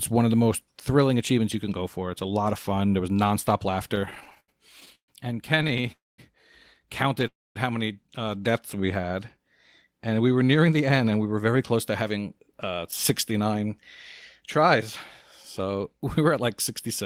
one of the most thrilling achievements you can go for it's a lot of fun there was nonstop laughter and kenny counted how many uh, deaths we had and we were nearing the end and we were very close to having uh, 69 tries so we were at like 67.